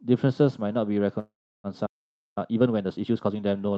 differences might not be reconciled even when the issues causing them no